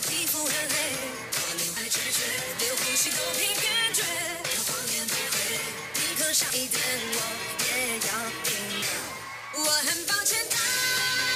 皮肤很黑，我灵太直觉，连呼吸都凭感觉。就算谎言不会，你可傻一点，我也要拼命。我很抱歉。